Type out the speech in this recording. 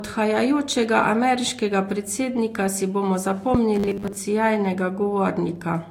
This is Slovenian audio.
Odhajajočega ameriškega predsednika si bomo zapomnili kot sijajnega govornika.